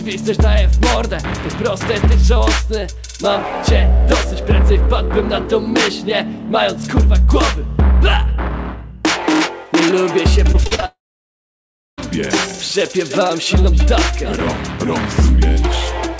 Rzeczywistość daje w mordę To proste, ty żałosny Mam cię dosyć, prędzej wpadłbym na to myślnie Mając kurwa głowy Bla! Nie lubię się powtarzać lubię Przepiewam silną dawkę Rom, rom, zmienisz